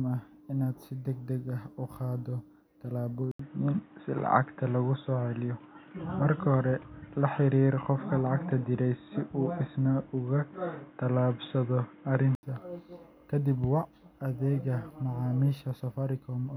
ah inaad si degdeg ah u qaado tallaabooyin si lacagta loogu soo celiyo. Marka hore, la xiriir qofka lacagta diray si uu isna uga tallaabsado arrinta. Kadib, wac adeegga macaamiisha Safaricom